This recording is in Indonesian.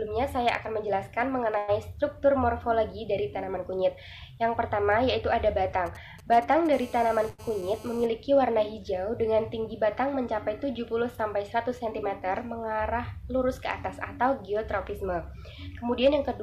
sebelumnya saya akan menjelaskan mengenai struktur morfologi dari tanaman kunyit. Yang pertama yaitu ada batang. Batang dari tanaman kunyit memiliki warna hijau dengan tinggi batang mencapai 70-100 cm mengarah lurus ke atas atau geotropisme. Kemudian yang kedua